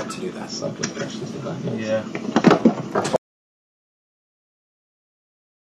meant to do that. Cycle crashes the back. Yeah. I totally